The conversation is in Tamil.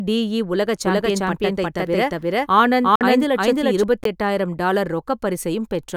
உலக சாம்பியன் பட்டத்தைத் தவிர, ஆனந்த் ஐந்து லெட்சத்தி இருபத்தெட்டாயிரம் டாலர் ரொக்கப் பரிசையும்